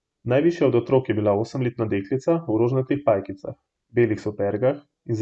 Najvišja od otrok je bila osemletna deklica v rožnatih pajkicah, belih supergah in